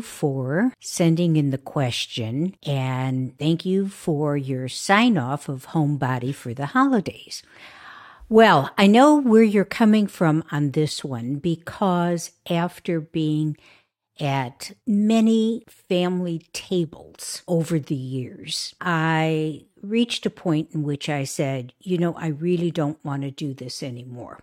for sending in the question and thank you for your sign off of Homebody for the holidays. Well, I know where you're coming from on this one because after being at many family tables over the years, I reached a point in which I said, you know, I really don't want to do this anymore.